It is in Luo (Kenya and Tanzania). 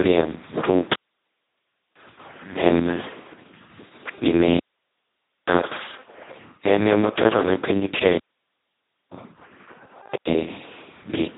William Ruto, en gi nengo nimar enemotelo ne piny kenya gik